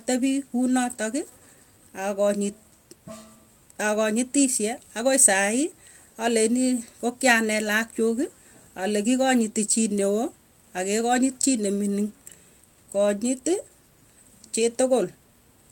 kiatepii kunotoki akonyit akanyitishe akoi sai, aleinii kokianet laakchuki, ale kikanyiti chii neo akekanyit chii nemining. Konyiti chitukul